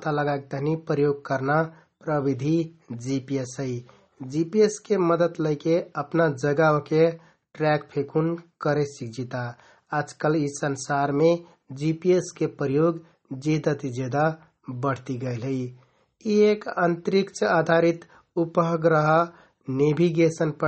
पता लगाइक तहनि प्रयोग करना प्रविधि जिपिएस है । जिपिएसके मदत लैके अपना जगह ओहके ट्रयाक फेकुन करे सिकजिता । आजकाल यि संसारमे जिपिएसके प्रयोग जेदा ति जेदा बढतिगैल है । यि एक अन्तरिक्ष आधारित उपग्रह नेभिगेसन